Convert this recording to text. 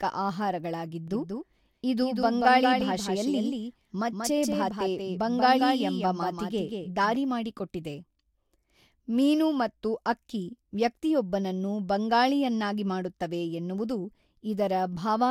ಆಹಾರಗಳಾಗಿದ್ದು, ಇದು ಬಂಗಾಳಿ ಭಾಷೆಯಲ್ಲಿ, ಮಛ್ಛೆ ಭಾತೆ ಬಂಗಾಳಿ ಎಂಬ ಮಾತಿಗೆ ದಾರಿ ಮಾಡಿಕೊಟ್ಟಿದೆ; ಮೀನು ಮತ್ತು ಅಕ್ಕಿ ವ್ಯಕ್ತಿಯೊಬ್ಬನನ್ನು ಬಂಗಾಳಿಯನ್ನಾಗಿ ಮಾಡುತ್ತವೆ ಎನ್ನುವುದು ಇದರ